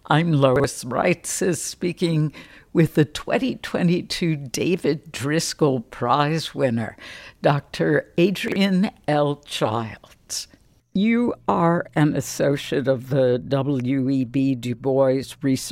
I'm Lois Reitzes speaking with the 2022 David Driskell Prize winner, Dr. Adrienne L. Childs. You are an associate of the W.E.B. Du Bois